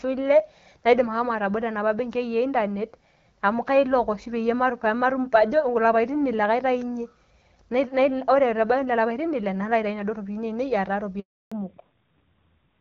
ile naidim ashomo atabolo enapa benki ai e internet amu kai lock oshi paajo ilapaitin ile ake aitaunyie, nai ore pee ebaiki lelo apaitin ile nalo aitayu nena ropiyiani etaa ropiyiani kumok.